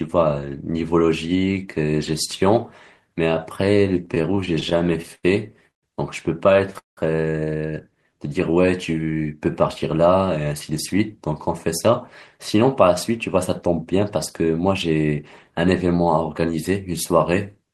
vois, euh, niveau logique, euh, gestion. Mais après, le Pérou, j'ai jamais fait. Donc je peux pas être euh, te dire ouais, tu peux partir là et ainsi de suite. Donc on fait ça. Sinon, par la suite, tu vois, ça tombe bien parce que moi j'ai un événement à organiser, une soirée,